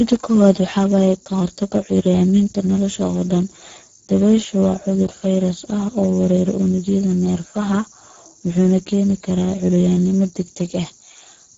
Mida kobadvwaxa waye. Ka hortagga curyaaminta nolosha oo dhan Dabayshu waa cudur fayras ah oo weerara unugyada neerfaha, wuxuuna keeni karaa curyaamin degdeg